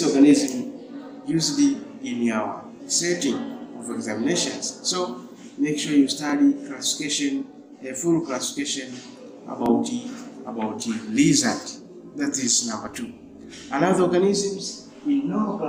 organism usually in your setting of examinations. So make sure you study classification, a full classification about the, about the lizard. That is number two. Another organisms in normal